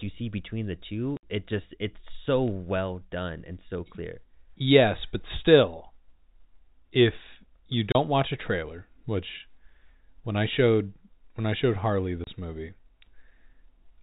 you see between the two, it just it's so well done and so clear. Yes, but still, if you don't watch a trailer, which when I showed when I showed Harley this movie,